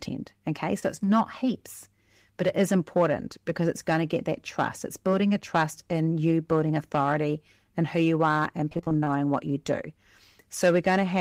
content. Okay, so it's not heaps, but it is important because it's going to get that trust. It's building a trust in you, building authority and who you are, and people knowing what you do. So we're going to have